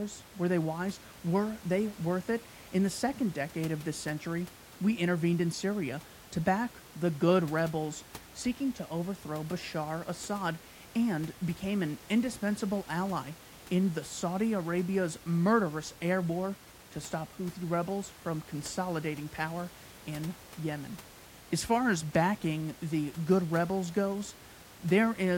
wars? Were they wise? Were they worth it? In the second decade of this century, we intervened in Syria to back the good rebels seeking to overthrow Bashar Assad and became an indispensable ally in the Saudi Arabia's murderous air war to stop Houthi rebels from consolidating power in Yemen. As far as backing the good rebels goes, there